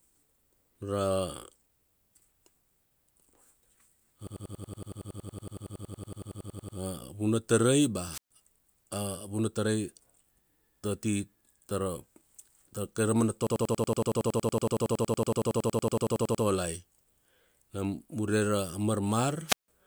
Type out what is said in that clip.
ra, ra, vunatarai bea vunatarai ati tara, mkaraumana tolai. Ure ra marmar